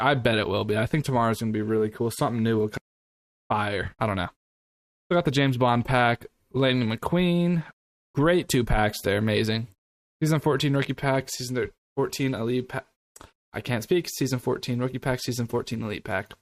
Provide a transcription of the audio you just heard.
I bet it will be. I think tomorrow's gonna be really cool. Something new will come fire. I don't know. We got the James Bond pack, Lightning McQueen. Great two packs there, amazing. Season 14 rookie pack, season 14 elite pack. I can't speak. Season 14 rookie pack, season 14 elite pack.